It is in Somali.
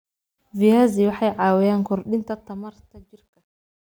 Viazi waxay caawiyaan kordhinta tamarta jirka.